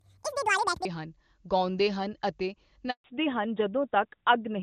ਇਸ ਦੇ ਦੁਆਲੇ ਬੈਠਦੇ ਹਨ, ਗਾਉਂਦੇ ਹਨ ਅਤੇ ਨੱਚਦੇ ਹਨ ਜਦੋਂ ਤੱਕ ਅੱਗ